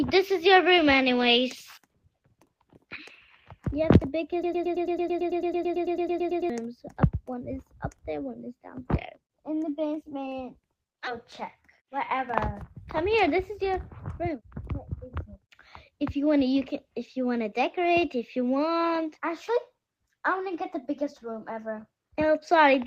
this is your room anyways. You have the biggest rooms. Up, one is up there, one is downstairs. In the basement. I'm check. Whatever. Come here, this is your room if you wanna you can if you wanna decorate if you want. Actually, I wanna get the biggest room ever. oh, sorry,